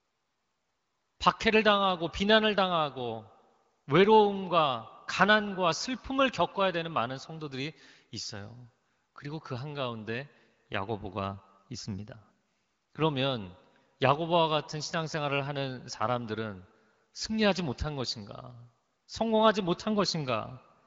박해를 당하고 비난을 당하고 외로움과 가난과 슬픔을 겪어야 되는 많은 성도들이 있어요. 그리고 그 한가운데 야고보가 있습니다. 그러면 야고보와 같은 신앙생활을 하는 사람들은 승리하지 못한 것인가? 성공하지 못한 것인가?